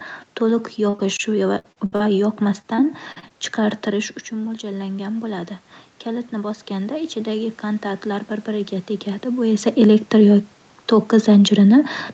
to'liq yoqish v-va yoqmasdan chiqartirish uchun mo'ljallangan bo'ladi. Kalitni bosganda, ichidagi kontatlar bir-biriga tegadi. Bu esa elektr yo toki zanjirini